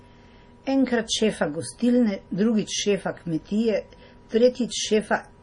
Enkrat šefa gostilne, drugič šefa kmetije, tretjič šefe